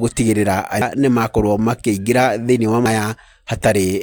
gũtigĩrĩra arĩmi aya nĩ makorwo makĩingĩra thĩiniĩ wa maya hatarĩ